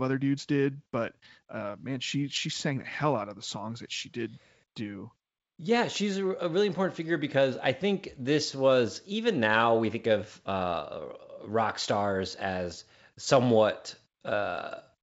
other dudes did, but uh, man, she she sang the hell out of the songs that she did do. Yeah, she's a really important figure because I think this was even now we think of uh, rock stars as somewhat uh,